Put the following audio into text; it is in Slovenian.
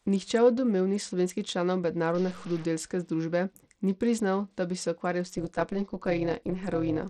Nihče od domnevnih slovenskih članov mednarodne hudodelske združbe ni priznal, da bi se ukvarjal s tihotapljenjem kokaina in heroina.